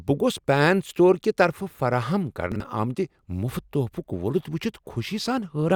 بہٕ گوس پین سٹور کہ طرفہٕ فراہم کرنہٕ آمٕتہِ مفت تحفک ووٚلُت وچھِتھ خوشی سان حٲران۔